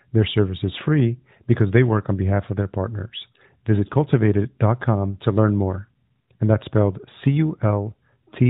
their service is free because they work on behalf of their partners. Visit cultivatd.com to learn more. And that's spelled C U L T